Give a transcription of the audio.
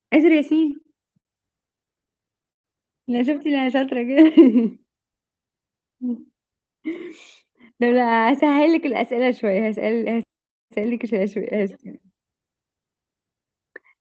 آسر ياسين لا شفتي لا شاطرة كده طب لا هسهل لك الأسئلة شوية هسأل هسأل لك شوية شوية هسأل.